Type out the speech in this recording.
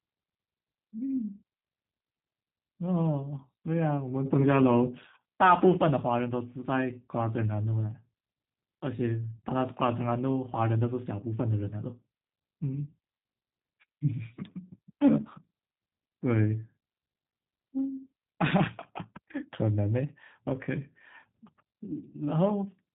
嗯哦，对呀、啊我们登嘉楼大部分的华人都住在夸整安路啦。而且大家果然当然都华人都是小部分的人来了，嗯，对，嗯，可能呢，OK，然后